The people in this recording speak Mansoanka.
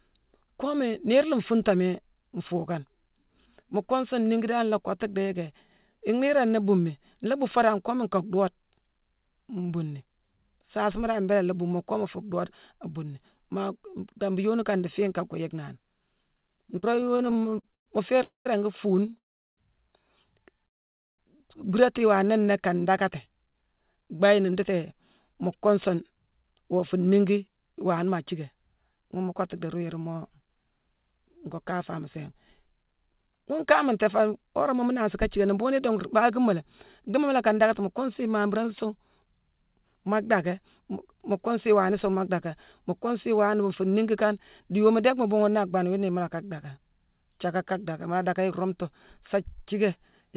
coomii niirla nfuuntamii nfuukane. Muu kuunsune nniigi dan la kottu dhii yicki yéé nhiira nnéé buumi, nlaa buufo dan coomi nka dhoode mbuuni. Saasima dan mbéélé la buumo coomu fuu dhoode abuuni. Maa bambu yooni kane dii fiine kane goo yick nani. Nroog yooni mu-mmu féé ringi fuune, bhiirati iwaane nnéé kaa ndaackati bhayinime ndiiti mu kuunsune, woo fuu nniigi iwaane maa jiické. Ghune mu kottu dii ruu wii ruune moo ngoo kaafaamo sééne. Ghune kaama ntéé fangh. Worama mu nansi ka jiickani, mbhuughuni idongu baakimoni léé, dhiimo mu laa ka ndaackatima mu kuunsune imamburangh isuung maa dacké. Mu kuunsune iwaani isuungh maa dhacké. Mu kuunsune iwaane woo fuu nniigi kane dii yooma déck mu bhuughune ni ak bangh, yuuni mu lacka dacka, jacka ka dhacka. Mu la dacka yi rumtu, sa jiicka